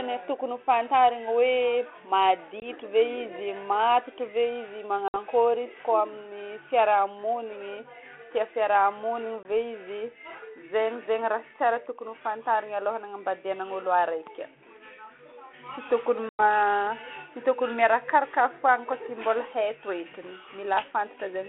tokony hofantarigny hoe maditry ve izy? Matotra ve izy? Manakory izy koa amin'ny fiarahamonigny? Tia fiarahamonigny ve izy? Zegny zegny raha tsara tokony hofantarigny alohan'ny hanambadiagna ny olo araika. Tsy tokony ma- tsy tokony miarakaraka fany izy ko tsy mbola hay toetrany. Mila fantatra zegny